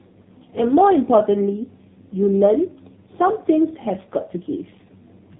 and more importantly you learn some things have got to give